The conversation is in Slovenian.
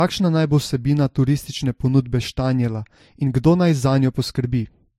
Kakšna naj bo vsebina turistične ponudbe Štanjela in kdo naj zanjo poskrbi?